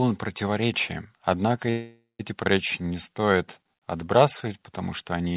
противоречий. Однако эти противоречия не стоит отбрасывать, потому что они